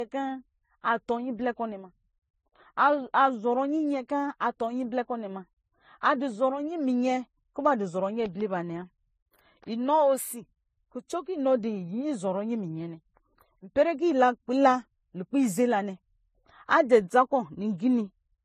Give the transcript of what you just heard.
nɛ ma azɔrɔ nyi nyɛ kɔ atɔɔ nyi blɛ kɔ nɛ ma osi zɔrɔ nyi minyɛ kɔ ba zɔrɔ nyi abliba nɛwa inɔ osi kvcɔ kɔ nɔ dɔ izɔrɔ nyi minyɛ nɛ wa ipɛrɛ kɔ ila kpi la lukpɛ ize la nɛ ajɛ dza kɔ lingini